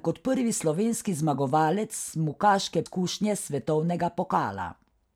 kot prvi slovenski zmagovalec smukaške preizkušnje svetovnega pokala.